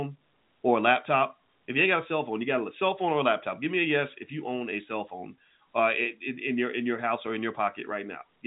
or a laptop? If you ain't got a cell phone, you got a cell phone or a laptop. Give me a yes if you own a cell phone uh, in, in your in your house or in your pocket right now. Give